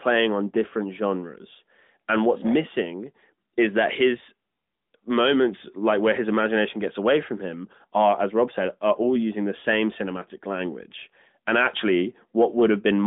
playing on different genres. And what's right. missing is that his moments like where his imagination gets away from him are as rob said are all using the same cinematic language and actually, what would have been